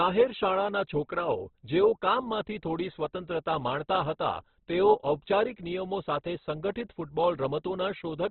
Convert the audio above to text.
જાહેર શાળાના છોકરાઓ, જેઓ કામમાંથી થોડી સ્વતંત્રતા માણતા હતા, તેઓ ઔપચારિક નિયમો સાથે સંગઠિત ફૂટબોલ રમતોના શોધક